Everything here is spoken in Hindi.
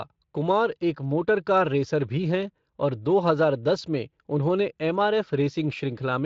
कुमार एक मोटर कार रेसर भी हैं और दो हजार दस में उन्होंने एमआरएफ़ रेसिंग श्रृंखला